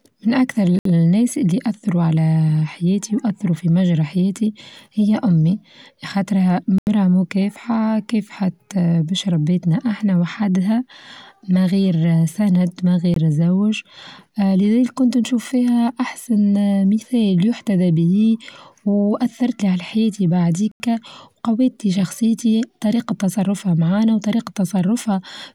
من أكثر الناس اللي أثروا على حياتي وأثروا في مجرى حياتي هي أمي، خاطرها مرا مكافحة كافحت باش ربيتنا أحنا وحدها، من غير سند ما غير زوج، لذلك كنت نشوف فيها أحسن مثال يحتذى به وأثرتلى على حياتي بعديكا وقويتي شخصيتي طريقة تصرفها معانا وطريقة تصرفها